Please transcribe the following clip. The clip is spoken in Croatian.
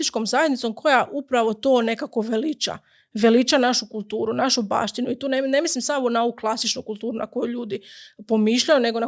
zajednicom koja upravo to nekako veliča. Veliča našu kulturu, našu baštinu i tu ne, mislim samo na ovu klasičnu kulturu na koju ljudi pomišljaju, nego na